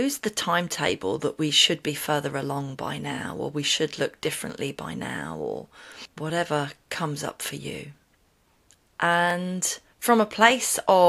lose the timetable that we should be further along by now, or we should look differently by now, or whatever comes up for you. And from a place